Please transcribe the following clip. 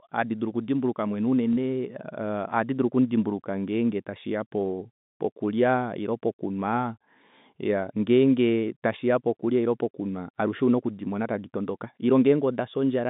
ohadi dulu oku dimbuluka mwene unene ngeenge tashiya po pokulya ile pokunwa ngenge tashiya pokulya ile pokunwa alushe ouna okudimona tadi tondoka ile ngeenge odafya ondjala